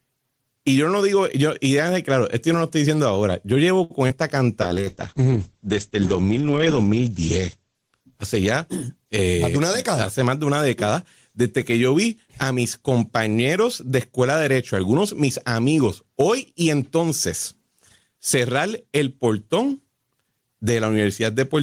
y yo no digo, yo, y déjame claro, esto yo no lo estoy diciendo ahora, yo llevo con esta cantaleta desde el 2009-2010, hace ya... Eh, más de una década. Hace más de una década, desde que yo vi a mis compañeros de escuela de derecho, algunos mis amigos, hoy y entonces cerrar el portón de la Universidad de